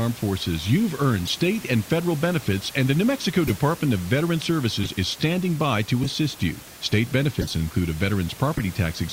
Armed Forces, you've earned state and federal benefits, and the New Mexico Department of Veteran Services is standing by to assist you. State benefits include a veteran's property tax